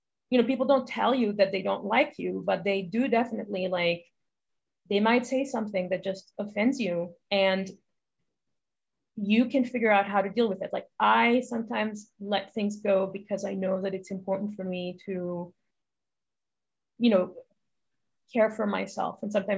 you know people don't tell you that they don't like you but they do definitely like they might say something that just offends you and you can figure out how to deal with it like i sometimes let things go because i know that it's important for me to you know care for myself and sometimes